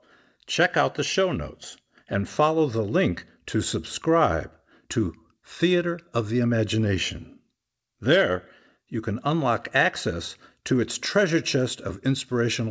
check out the show notes and follow the link to subscribe to Theater of the Imagination. There, you can unlock access to its treasure chest of inspirational